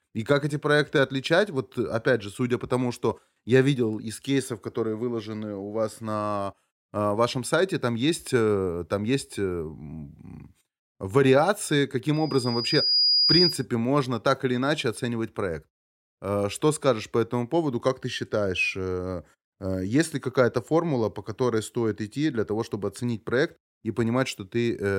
И как эти проекты отличать? Вот опять же, судя по тому, что я видел из кейсов, которые выложены у вас на э, вашем сайте, там есть, э, там есть э, вариации, каким образом вообще, в принципе, можно так или иначе оценивать проект. Э, что скажешь по этому поводу? Как ты считаешь, э, есть ли какая-то формула, по которой стоит идти для того, чтобы оценить проект и понимать, что ты,